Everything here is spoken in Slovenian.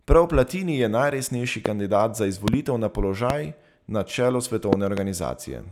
Prav Platini je najresnejši kandidat za izvolitev na položaj na čelu svetovne organizacije.